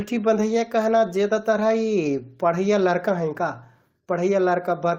चुल्ठि बँधैया कहना अब जेदा तरह यि पढैया लरका हैं का । पढैया लरकाभर